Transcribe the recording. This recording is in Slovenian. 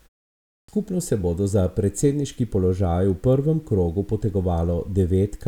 Skupno se bo za predsedniški položaj v prvem krogu potegovalo devet